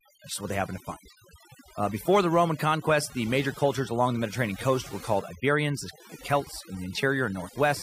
that's just what they happen to find. Uh, before the Roman conquest, the major cultures along the Mediterranean coast were called Iberians, the, the Celts in the interior and northwest.